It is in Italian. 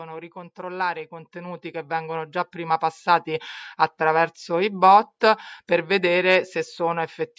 ricontrollare i contenuti che vengono già prima passati attraverso i bot per vedere se sono